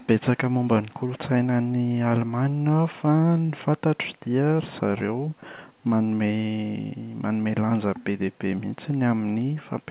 betsaka momba ny kolontsainan’ny Alemaina aho fa ny fantatro dia ry zareo manome manome lanja be dia be mihitsiny amin’ny